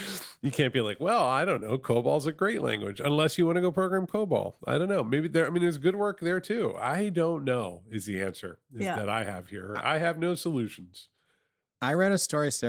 you can't be like, well, I don't know, COBOL's a great language unless you want to go program COBOL. I don't know. Maybe there. I mean, there's good work there too. I don't know is the answer is yeah. that I have here. I have no solutions. I read a story, Sara,